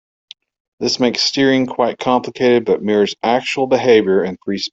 This makes steering quite complicated, but mirrors actual behavior in free